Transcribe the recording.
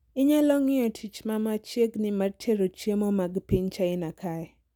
inyalo ng’iyo tich ma machiegni mar tero chiemo mag piny China kae